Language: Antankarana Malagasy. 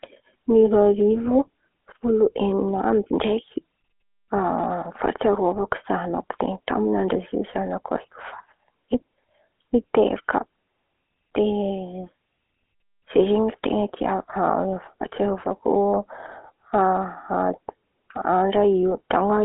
Roa arivo folo enina amby ndraiky fatsiarôvako zanako zen̈y tamy andra ziô zanako araiky vavy teraka. De zay zen̈y ten̈a tiava- atsiarôvako andra io, taon̈o